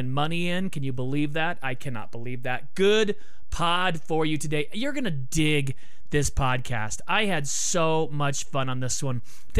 win money in. Can you believe that? I cannot believe that. Good pod for you today. You're going to dig this podcast. I had so much fun on this one.